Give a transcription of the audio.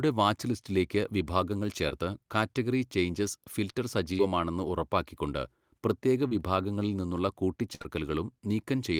വാച്ച്ലിസ്റ്റിലേക്ക് വിഭാഗങ്ങൾ ചേർത്ത് category changes filter സജീവമാണെന്ന് ഉറപ്പാക്കിക്കൊണ്ട് പ്രത്യേക വിഭാഗങ്ങളിൽ നിന്നുള്ള കൂട്ടിച്ചേർക്കലുകളും നീക്കംചെയ്യലും